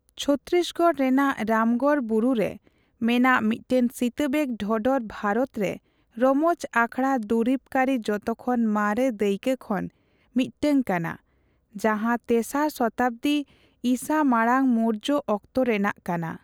ᱪᱷᱚᱛᱛᱤᱥᱜᱚᱲ ᱨᱮᱱᱟᱜ ᱨᱟᱢᱜᱚᱲ ᱵᱩᱨᱩ ᱨᱮ ᱢᱮᱱᱟᱜ ᱥᱤᱛᱟᱵᱮᱜ ᱰᱷᱚᱰᱚᱨ ᱵᱷᱟᱨᱚᱛ ᱨᱮ ᱨᱚᱢᱚᱡ ᱟᱠᱷᱲᱟ ᱫᱩᱨᱤᱵ ᱠᱟᱹᱨᱤ ᱡᱚᱛᱚᱠᱷᱚᱱ ᱢᱟᱨᱮ ᱫᱟᱹᱭᱠᱟ ᱠᱷᱚᱱ ᱢᱤᱫ ᱴᱟᱝ ᱠᱟᱱᱟ, ᱡᱟᱸᱦᱟ ᱛᱮᱥᱟᱨ ᱥᱚᱛᱟᱵᱟᱫᱤ ᱤᱥᱟᱹ ᱢᱟᱲᱟᱝ ᱢᱳᱨᱡᱚ ᱚᱠᱛᱚ ᱨᱮᱱᱟᱜ ᱠᱟᱱᱟ ᱾